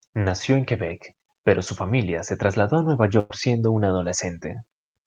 Nació en Quebec pero su familia se trasladó a Nueva York siendo un adolescente.